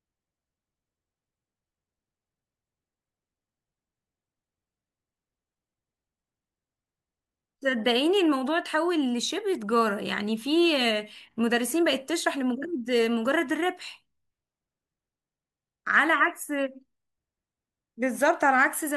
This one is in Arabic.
صدقيني الموضوع اتحول لشبه تجارة يعني في آه، مدرسين بقت تشرح لمجرد مجرد الربح على عكس بالظبط على عكس